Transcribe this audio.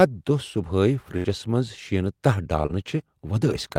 دۄہہ صبحٲے فرٛجس منٛز شینہٕ تہہ ڈالٕنہِ چھ وُدٲسۍ